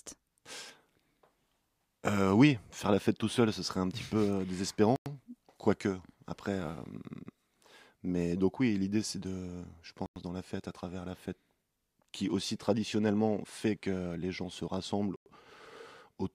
Oui, faire la fête tout seul, ce serait un petit peu désespérant. Quoique, après. Euh, mais donc, oui, l'idée, c'est de. Je pense, dans la fête, à travers la fête, qui aussi traditionnellement fait que les gens se rassemblent